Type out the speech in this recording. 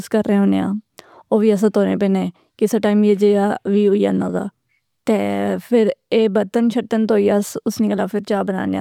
کرنے ہونے آں۔ او وی اساں کی دھونے پینے۔ کسے ٹیم اے جیہا ہوئ وی انّا دا۔ تہ فر اے برتن شرتن دھوئی اس اُس نی کولا فر چاء بنانے